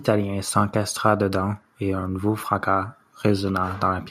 Italien s’encastra dedans, et un nouveau fracas résonna dans la